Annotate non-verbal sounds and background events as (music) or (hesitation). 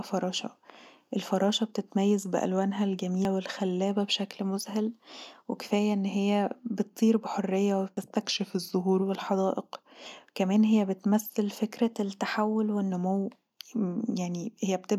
فراشة، الفراشة بتتميز بألوانها الجميلة والخلابه بشكل مذهل، وكفايه ان هيا بتطير بحريه وبتستكشف الزهور والحدائق، كمان هي بتمثل فكرة التحول والنمو (hesitation) يعني هي بتبدأ